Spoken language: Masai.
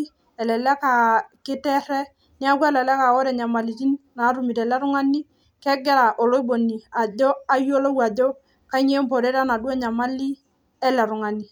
elelek [aa] keiterre neaku elelek [aa] ore nyamalitin naatumito ele tung'ani kegira oloiboni ajo ayiolou ajo kanyoo emporet enaduo nyamali ele tung'ani.